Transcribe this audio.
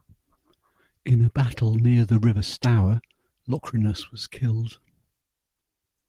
In a battle near the River Stour, Locrinus was killed.